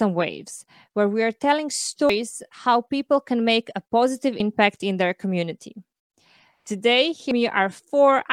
Some Waves, where we are telling stories how people can make a positive impact in their community. Today, here me are four